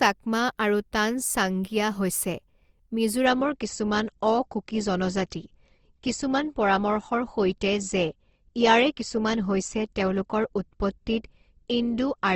চাকমা আৰু তানচাংগিয়া হৈছে মিজোৰামৰ কিছুমান অ কুকি জনজাতি কিছুমান পৰামৰ্শৰ সৈতে যে ইয়াৰে কিছুমান হৈছে তেওঁলোকৰ উৎপত্তিত ইণ্ডো